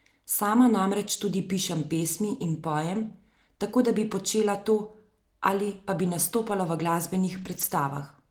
Sama namreč tudi pišem pesmi in pojem, tako da bi počela to ali pa bi nastopala v glasbenih predstavah.